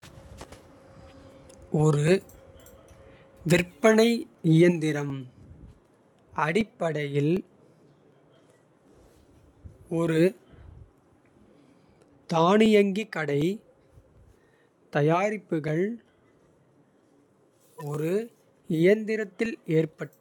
ஒரு விற்பனை இயந்திரம் அடிப்படையில் ஒரு. தானியங்கி கடை தயாரிப்புகள் ஒரு இயந்திரத்தில். ஏற்றப்பட்டு